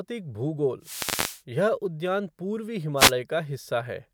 भौतिक भूगोलः यह उद्यान पूर्वी हिमालय का हिस्सा है।